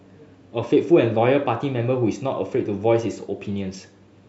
a faithful and loyal party member who is not afraid to voice his opinions